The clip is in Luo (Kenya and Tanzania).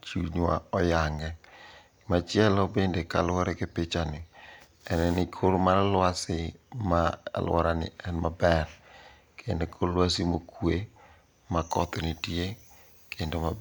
chunywa oyange. Machielo bende kaluwore gi pichani, en ni kor mar lwasi ma alworani en maber, kendo en kor lwasi mokwe ma koth nitie kendo